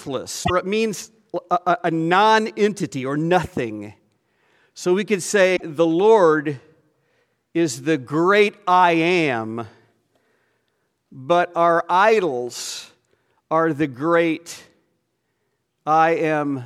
or it means a, a non entity or nothing. So we could say, The Lord is the great I am, but our idols are the great I am